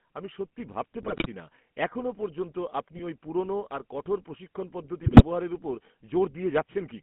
আমি সত্যি ভাবতে পারছি না এখনও পর্যন্ত আপনি ওই পুরনো আর কঠোর প্রশিক্ষণ পদ্ধতি ব্যবহারের ওপর জোর দিয়ে যাচ্ছেন কী